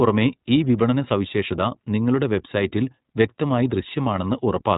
ഇതിനുപുറമെ, ഈ വിപണനസവിശേഷത നിങ്ങളുടെ വെബ്സൈറ്റിൽ വ്യക്തമായി ദൃശ്യമാണെന്ന് ഉറപ്പാക്കുക.